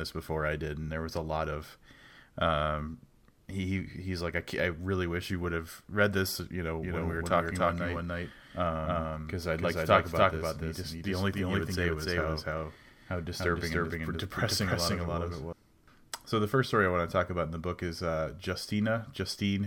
this before I did, and there was a lot of um, he he's like I, I really wish you would have read this you know when we were talking one night because um, I'd like to talk about this and he just the only thing he would say was how how disturbing and depressing a lot of it was. So the first story I want to talk about in the book is uh, Justina Justine